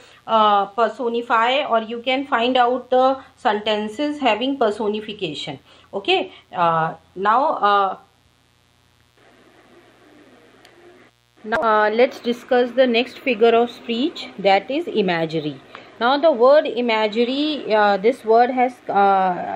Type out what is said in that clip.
personify और you can find out the sentences having personification okay now let's discuss the next figure of speech that is imagery now the word imagery uh, this word has uh,